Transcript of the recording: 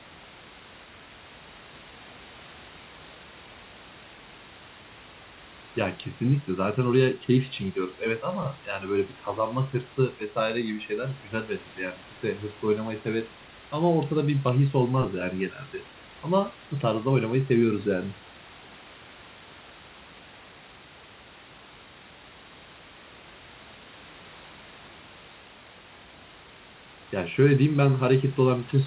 Ya kesinlikle. Zaten oraya keyif için gidiyoruz. Evet ama yani böyle bir kazanma hırsı vesaire gibi şeyler güzel verildi. Yani biz de hırsla oynamayı severiz. Ama ortada bir bahis olmaz yani genelde. Ama bu tarzda oynamayı seviyoruz yani. Yani şöyle diyeyim ben hareketli olan bütün